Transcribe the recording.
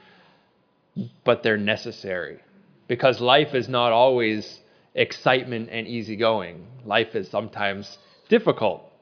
but they're necessary because life is not always excitement and easygoing. Life is sometimes difficult.